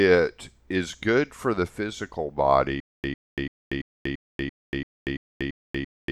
it is good for the physical body,